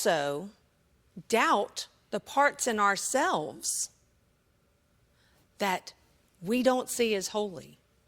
also doubt the parts in ourselves that we don't see as holy?